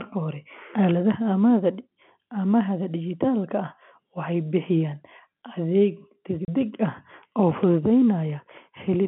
Marka hore, aaladaha amaahda dijitaalka ah waxay bixiyaan adeeg degdeg ah oo fududeynaya helidda